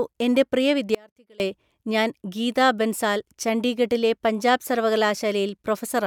എന്‍റെ പ്രിയ വിദ്യാർത്ഥികളേ ഞാൻ ഗീതാ ബൻസാല്‍ ഛണ്ഡീഗഡിലെ പഞ്ചാബ് സർവകലാശാലയില്‍ പ്രൊഫസറാണ്.